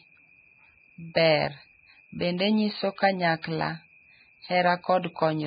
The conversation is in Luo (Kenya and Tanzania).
ber, bende nyiso kanyakla hera kod